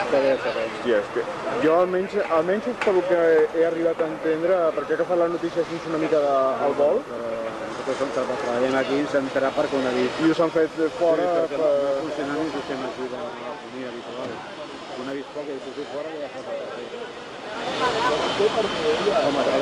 llista de Hòstia, és que jo almenys, almenys és pel que he arribat a entendre, perquè he agafat la notícia així una mica del de, vol, que som doncs, que treballar aquí ens hem entrat per dit. I us han fet fora? Sí, perquè per... no, no funciona ni el sistema aquí de telefonia habitual. Un avís poc i us fora que ja fa Home, ha